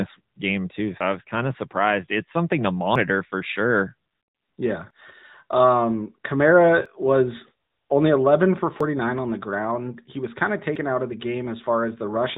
this game too, so I was kind of surprised. It's something to monitor for sure. Yeah. Um Kamara was only 11 for 49 on the ground. He was kind of taken out of the game as far as the rushing